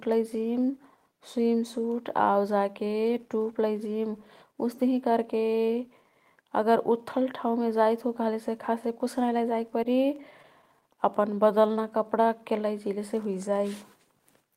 लैजिम। Swim suit आउ जाके टुप लैजिम। ओस्तिही कर्के अगर उत्थल ठाउँ मे जाईत् हुँ कह्लेसे खासे कुछ नाई लैजाईक् परी। अपन बदल्ना कपडा अक्केल लैजीलेसे हुइजाई।